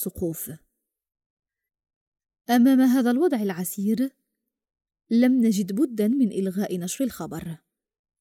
السقوف أمام هذا الوضع العسير لم نجد بدا من إلغاء نشر الخبر